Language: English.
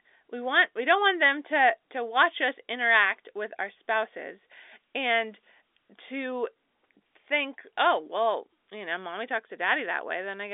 We want we don't want them to to watch us interact with our spouses and to think, "Oh, well, you know, mommy talks to daddy that way, then I